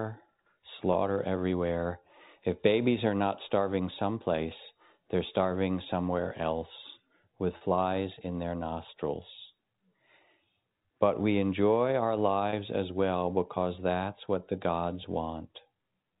slaughter everywhere. If babies are not starving someplace, they're starving somewhere else with flies in their nostrils. But we enjoy our lives as well because that's what the gods want.